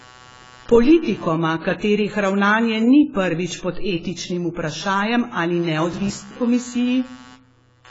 Politikoma, katerih ravnanje ni prvič pod etičnim vprašajem, ali neodvisni komisiji?